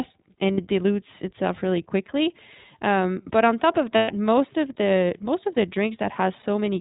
and it dilutes itself really quickly. Um, but on top of that, most of the most of the drinks that has so many